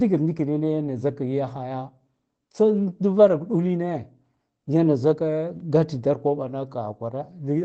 ndikira ndikirine ya zak haya tsak dvara ɗuline zai zakk gat kobanaka kwara zaya